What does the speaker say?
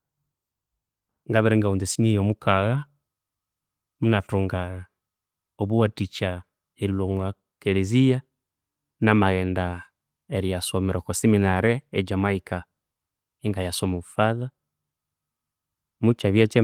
ngabere ingaghunza esenior eyomukagha munathunga obuwathikya erilhwa omwakelezia, namaghenda eriyasomera okwa seminary e Jamaica ingayasoma obu father, mukyabya